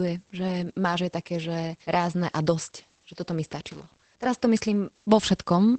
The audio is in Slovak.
že máš aj také, že rázne a dosť, že toto mi stačilo. Teraz to myslím vo všetkom